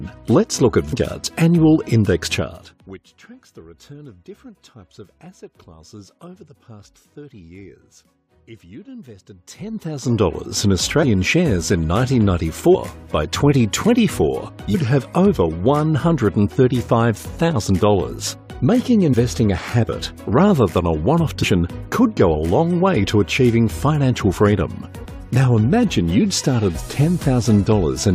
let's look at Vanguard's annual index chart, which tracks the return of different types of asset classes over the past 30 years. If you'd invested $10,000 in Australian shares in 1994, by 2024, you'd have over $135,000. Making investing a habit rather than a one off decision could go a long way to achieving financial freedom. Now imagine you'd started with $10,000 in